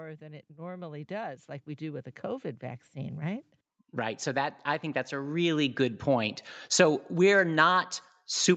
than it normally does, like we do with a COVID vaccine, right? Right. So that I think that's a really good point. So we're not